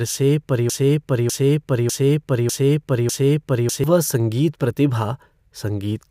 से परिवार वह संगीत प्रतिभा संगीत